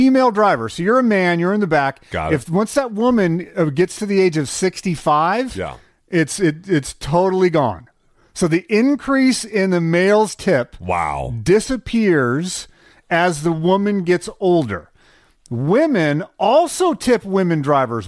female driver, so you're a man, you're in the back. Got it. If once that woman uh, gets to the age of 65, yeah. it's it, it's totally gone. So the increase in the male's tip, wow, disappears as the woman gets older. Women also tip women drivers